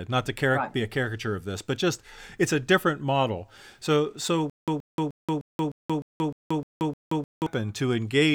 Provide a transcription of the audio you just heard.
not to caric- right. be a caricature of this but just it's a different model so so happen to engage